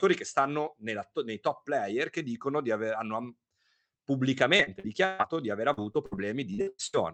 che stanno to- nei top player che dicono di aver, hanno pubblicamente dichiarato di aver avuto problemi di depressione.